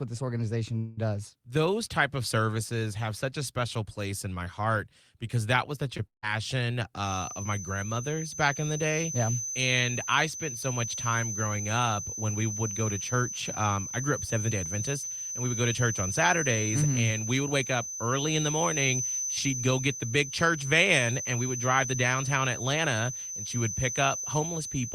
what this organization does those type of services have such a special place in my heart because that was such a passion uh, of my grandmother's back in the day yeah and i spent so much time growing up when we would go to church um, i grew up seventh day adventist and we would go to church on saturdays mm-hmm. and we would wake up early in the morning she'd go get the big church van and we would drive to downtown atlanta and she would pick up homeless people